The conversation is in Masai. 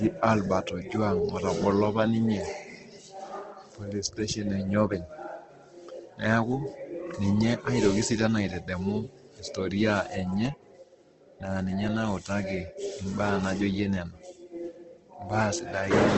Albert ojuang otobolo apa ninye police station enye openy neaku ninye aitoki aitadamu istoria enye na ninye nautaki mbaa sidai